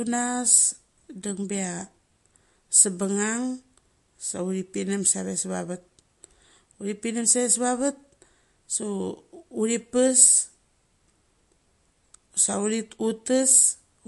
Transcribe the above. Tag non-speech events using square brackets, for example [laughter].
sunas deing bechia sebangng sa uthi pingnam save sevavet. Unthi pingnam save sevavet [unintelligible] uthipas sa utes.